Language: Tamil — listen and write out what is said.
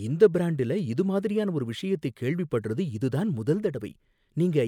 இந்த பிரண்டுல இது மாதிரியான ஒரு விஷயத்தை கேள்விப்படுறது இதுதான் முதல் தடவை. நீங்க